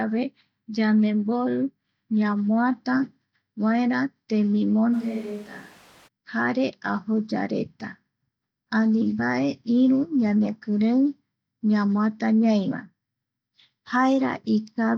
yave yandembori ñamoata vaera temimonde reta jare ajoya reta ani iru mbae ñanekirei ñamoata ñai vae, jaera ikavi